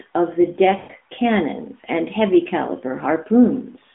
of the deck cannons and heavy-caliber harpoons.